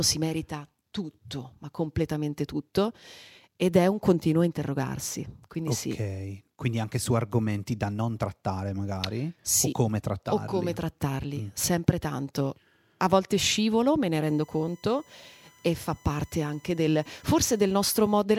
si merita tutto, ma completamente tutto, ed è un continuo interrogarsi. Quindi okay. sì. Quindi anche su argomenti da non trattare magari? Sì. O come trattarli? O come trattarli, mm. sempre tanto. A volte scivolo, me ne rendo conto e fa parte anche del, forse del nostro modo, delle